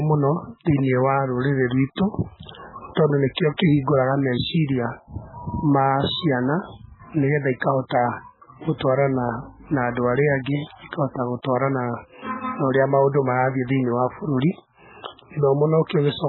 mũno thĩiniĩ wa rũrĩrĩ rwitũ, tondũ nĩkĩo kĩhingũraga meciria ma ciana nĩgetha ikahota gũtwarana na andũ arĩa angĩ na ikahota gũtwarana na ũrĩa maũndũ marathiĩ thĩinĩ wa bũrũri, gĩthomo nokĩo gĩchpkaga